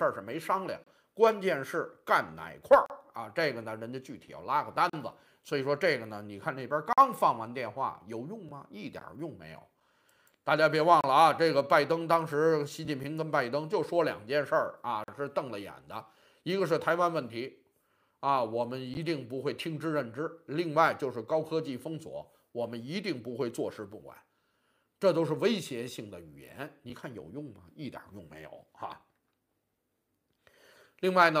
儿是没商量，关键是干哪块儿啊？这个呢，人家具体要拉个单子。所以说这个呢，你看那边刚放完电话，有用吗？一点用没有。大家别忘了啊，这个拜登当时，习近平跟拜登就说两件事儿啊，是瞪了眼的，一个是台湾问题啊，我们一定不会听之任之；另外就是高科技封锁，我们一定不会坐视不管。这都是威胁性的语言，你看有用吗？一点用没有哈。另外呢，